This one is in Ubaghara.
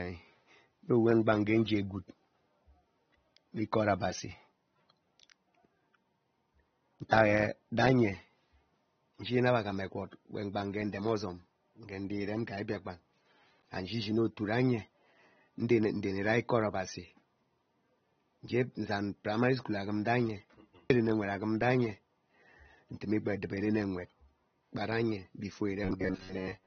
yo we ngban ngee gwood mme ikot abasi ntak ee denye nyini nne eba agham egwood we ngba gee irem ozom ugee iri rem gee Biakpan ashi asino otu ranye nrene rai ikot abasi gee uza nzari primary school aghum ranye ngee rene nwet rai uye ndimi kpa edibo rene uwet kparam nye before irem gee nfene